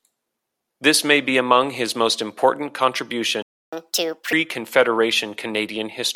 This may be among his most important contribution to pre-Confederation Canadian